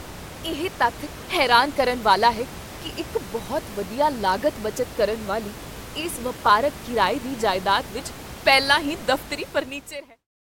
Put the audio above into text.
ਇਹ ਤੱਥ ਹੈਰਾਨ ਕਰਨ ਵਾਲਾ ਹੈ ਕੀ ਇੱਕ ਬਹੁਤ ਵਧੀਆ ਲਾਗਤ ਬਚਤ ਕਰਨ ਵਾਲੀ ਇਸ ਵਪਾਰਕ ਕਿਰਾਏ ਦੀ ਜਾਇਦਾਦ ਵਿੱਚ ਪਹਿਲਾਂ ਹੀ ਦਫ਼ਤਰੀ ਫਰਨੀਚਰ ਹੈ